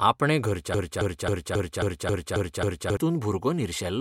आपणें घरच्यांचो चिंतून भुरगो निरशेल्लो